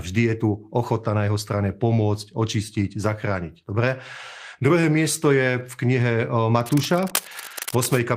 vždy je tu ochota na jeho strane pomôcť, očistiť, zachrániť. Dobre? Druhé miesto je v knihe eh, Matúša v 8.